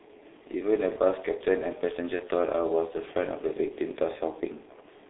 even the bus captain and passenger thought I was the friend of the victim thus helping